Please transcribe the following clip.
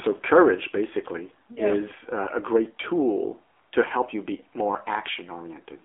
so courage basically yeah. is uh, a great tool to help you be more action oriented.